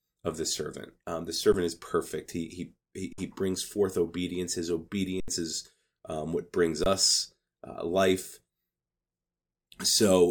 of the servant. Um, the servant is perfect. He he he, he brings forth obedience. His obedience is um, what brings us uh, life. So